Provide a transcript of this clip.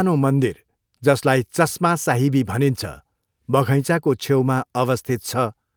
मन्दिर, जसलाई चस्मा साहिबी भनिन्छ, बघैँचाको छेउमा अवस्थित छ